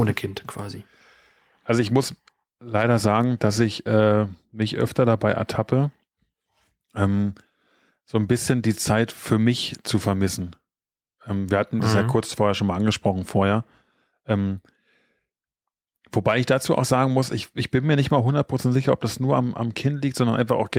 ohne Kind quasi. Also ich muss leider sagen, dass ich äh, mich öfter dabei ertappe, ähm, so ein bisschen die Zeit für mich zu vermissen. Ähm, wir hatten mhm. das ja mhm. kurz vorher schon mal angesprochen, vorher. Ähm, wobei ich dazu auch sagen muss, ich, ich bin mir nicht mal 100% sicher, ob das nur am, am Kind liegt, sondern einfach auch